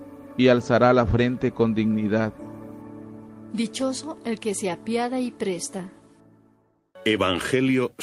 y alzará la frente con dignidad. Dichoso el que se apiada y presta. Evangelio